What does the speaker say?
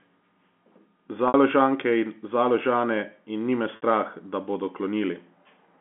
Založanke in Založane, in ni me strah, da bodo klonili!